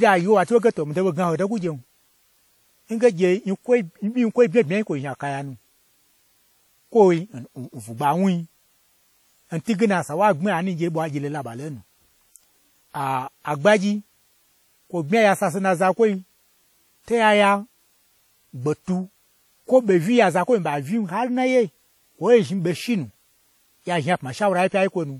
yi wo wachi woge to mii ɓo gna ho nyi, ho to kwu gyen, nge gye nyikwo-ɓyin kwo bmya bmya yi kwo zhni akayanu, kwoi n bwu-bwugba wnu yi, n twuge na sa nwa gbmi ya nu, gye yi ɓwa gye lo laɓa lo lo nu. Aaa, agbagyi kwo bmya ya sase n ya zakwoi, to ya ya gbetwu kwo ɓo uyi n ya zakwoi zhni ɓauyiin, har n naye, kwo zhni ɓo shi nuya zhnapma nshaura yi pyan kwo nu,